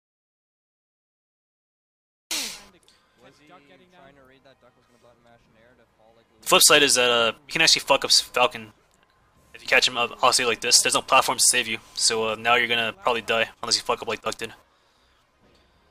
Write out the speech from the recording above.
Flip side is that uh, you can actually fuck up Falcon if you catch him up, obviously like this. There's no platform to save you, so uh, now you're gonna probably die unless you fuck up like Duck did.